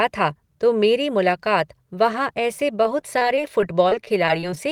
था, तो मेरी मुलाक़ात वहाँ ऐसे बहुत सारे फ़ुटबॉल खिलाड़ियों से